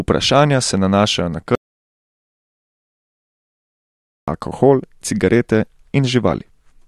Vprašanja se nanašajo na alkohol, cigarete in živali.